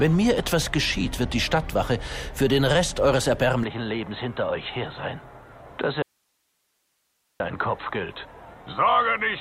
Wenn mir etwas geschieht, wird die Stadtwache für den Rest eures erbärmlichen Lebens hinter euch her sein. Das ein Kopfgeld. Sorge dich